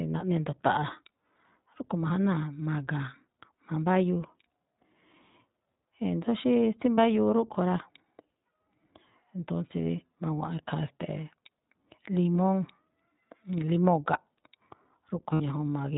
naꞌne nda̱ta̱ꞌa̱. Rúꞌkho̱ ma̱janáa̱ ma̱ga̱a̱n mambáyúu. E̱ndo̱ó xí tsímbáyúu rúꞌkho̱ rá, entonce dí ma̱wa̱ꞌan khaa, ste̱e̱, limón, limóo ga̱nꞌ, rúꞌkho̱ ñajuun,